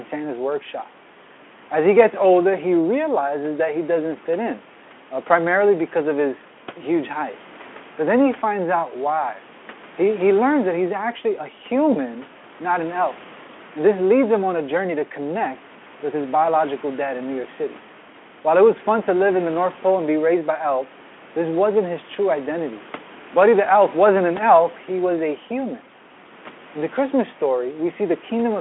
Santa's workshop. As he gets older, he realizes that he doesn't fit in, uh, primarily because of his huge height. But then he finds out why. He, he learns that he's actually a human, not an elf. And this leads him on a journey to connect with his biological dad in New York City. While it was fun to live in the North Pole and be raised by elves, this wasn't his true identity. Buddy the Elf wasn't an elf, he was a human. In the Christmas story, we see the kingdom of